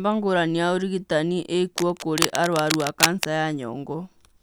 ngũrani ya ũrigitani ĩkuo kũrĩ arũaru a kanca ya nyongo.